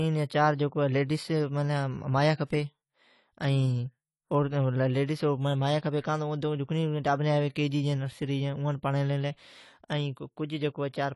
یا چار لیڈیس مایا کھپی۔ کاں تو دھکنئیں ٹابریں آوی نرسری جیں، ائان پڑناڑی لی چار